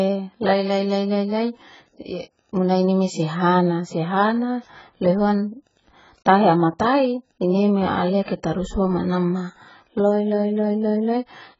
lei lei lei munai ni mis hana, se hana lehuan tahematai ineme aleketarus wanama loi loi loi loi